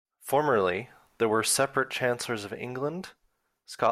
Formerly, there were separate Chancellors of England, Scotland